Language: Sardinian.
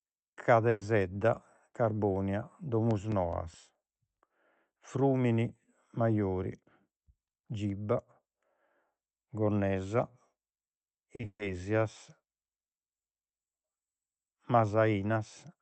Câdesédda Carbònia Domusnoas Frùmini Majori Giba Gonnesa Igresias Masainas